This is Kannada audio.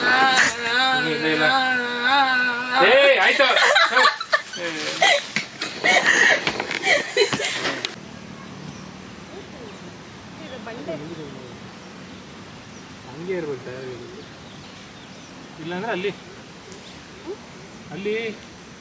Hei, ayo.